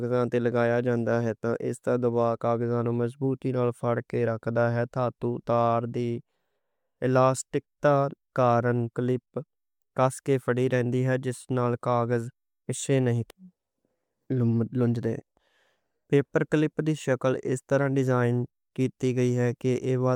اوہ کاغاں مضبوطی نال پھڑ کے رکھدا ہے، الاسٹک طاقت کارن۔ کجھ پیبر کلیپ پلاسٹک دے وی بنے